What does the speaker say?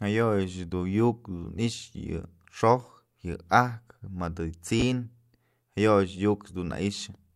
Jayoyëch dun yuk du i'ixë xoj, yë ajkë, mëdë t'sin, jayoyëch yuk dun na i'ixë.